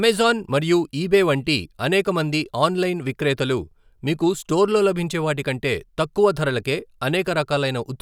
Amazon మరియు eBay వంటి అనేకమంది ఆన్లైన్ విక్రేతలు, మీకు స్టోర్లో లభించేవాటి కంటే తక్కువ ధరలకే అనేక రకాలైన